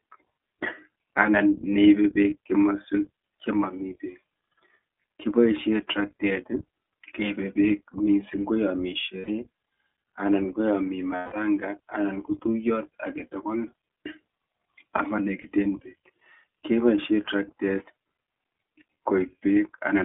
anan neibe beek komoswek chemomii beek, cheboishen traktet keibe beek mising ko yoonii sheree anan ko yoon mii matanga anan ko yuton aketukul amanekiten beek keboishen traktet koib beek alan